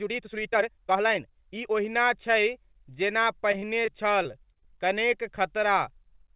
Judith Sluiter कहलनि, 'ई ओहिना छै जेना पहिने छल, कनेक खतरा'।